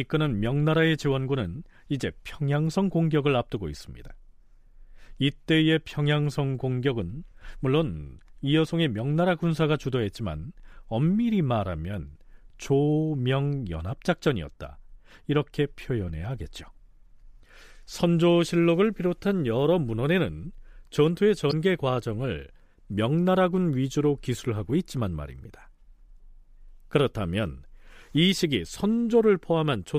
이끄는 명나라의 지원군은 이제 평양성 공격을 앞두고 있습니다. 이때의 평양성 공격은 물론 이여성의 명나라 군사가 주도했지만 엄밀히 말하면 조명연합작전이었다. 이렇게 표현해야 하겠죠. 선조실록을 비롯한 여러 문헌에는 전투의 전개 과정을 명나라군 위주로 기술하고 있지만 말입니다. 그렇다면 이 시기 선조를 포함한